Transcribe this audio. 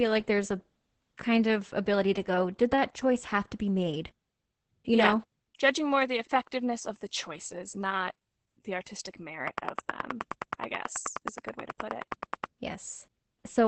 like there's a kind of ability to go, did that choice have to be made? You yeah. know? Judging more the effectiveness of the choices, not the artistic merit of them, I guess, is a good way to put it. Yes. So